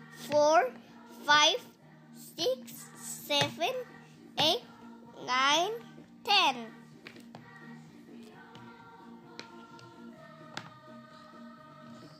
four, five, six, seven, eight, nine again.